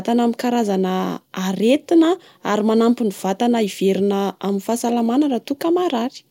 vatana amin'ny karazana aretina ary manampy ny vatana hiverina amin'ny fahasalamana raha toa ka marary.